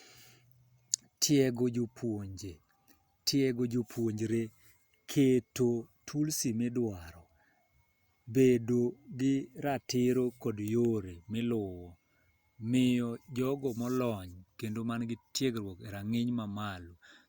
. Tiego jopuonje ,tiego joopuonjre keto tulsi midwaro bedo gi ratiro kod yore miluwo, miyo jogo molony kendo man gi tiegruok e rang'iny mamalo